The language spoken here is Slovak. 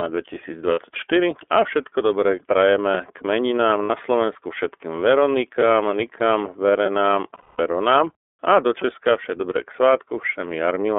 2024 a všetko dobré prajeme k meninám na Slovensku všetkým Veronikám, Nikám, Verenám Veronám a do Česka vše dobré k svátku všem Jarmilám.